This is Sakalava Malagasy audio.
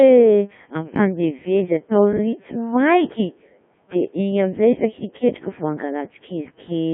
hoe ampandevezy atao ritsy maiky, de igny am'izay isaky hiketriky vao hangala tsikelikely